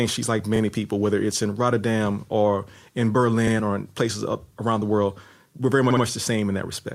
think she's like many people, whether it's in Rotterdam or in Berlin or in places up around the world, we're very much the same in that respect.